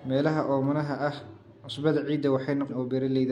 Meelaha oomanaha ah, cusbada ciidda waxay weyn oo beeralayda